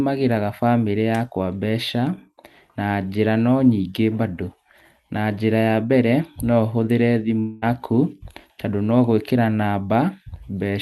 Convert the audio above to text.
nĩndũmĩraga bamĩrĩ yakwa mbeca na njĩra no nyingĩ bado. Na njĩra ya mbere no ũhũthĩre thimũ yaku tondũ no gwĩkĩra namba mbeca